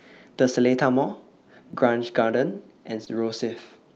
The Seletar Mall Grange Garden and Rosyth